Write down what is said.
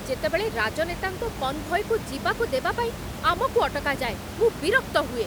ଯେତେବେଳେ ରାଜନେତାଙ୍କ କନ୍‌ଭୟ୍‌କୁ ଯିବାକୁ ଦେବା ପାଇଁ ଆମକୁ ଅଟକାଯାଏ, ମୁଁ ବିରକ୍ତ ହୁଏ